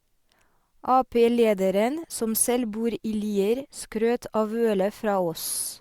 Ap-lederen, som selv bor i Lier, skrøt av ølet fra Aass.